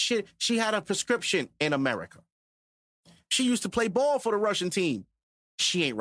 shit. She had a prescription in America. She used to play ball for the Russian team. She ain't